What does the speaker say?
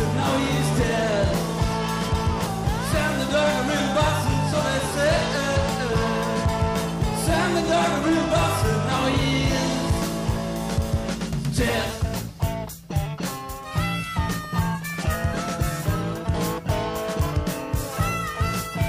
death.